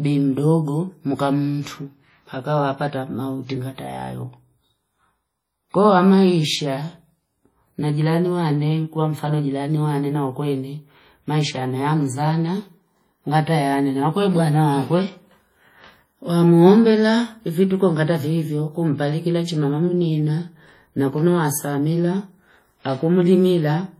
bimdogo mka mtu paka wapata mauti ngata yayo. Kwa maisha, na jilani wane, kwa mfalo jilani wane na ukwene, maisha anayamu zana, ngata yane, na ukwene kwa anawe, ukwene. Wa muhombela, ifitu kwa mkata fihivyo, kumbalikila chumama mnina, na kuno wasamila, akumulimila,